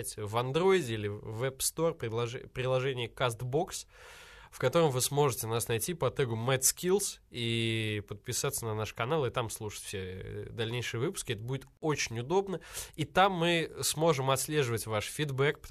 в Android или в App Store приложение, приложение CastBox, в котором вы сможете нас найти по тегу Mad Skills и подписаться на наш канал и там слушать все э, дальнейшие выпуски. Это будет очень удобно. И там мы сможем отслеживать ваш фидбэк,